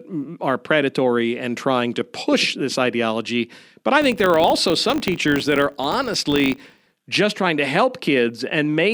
are predatory and trying to push this ideology, but I think there are also some teachers that are honestly just trying to help kids and may